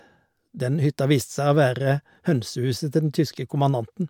Den hytta viste seg å være hønsehuset til den tyske kommandanten.